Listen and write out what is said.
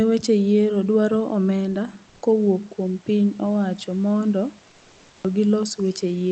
weche yiero dwaro omenda kowuok kuom pi ny owacho mondo gilos weche